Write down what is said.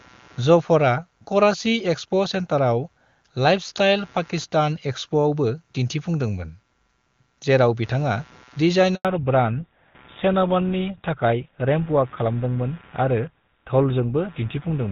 जफरा Karachi expo सेंटराव lifestyle Pakistan एक्सपोआवबो दिन्थिफुंदोंमोन, जेराव बिथाङा डिजाइनर ब्रांड चेनवननि थाखाय रैंप वॉक खालामदोंमोन आरो ढोलजोंबो दिन्थिफुंदोंमोन।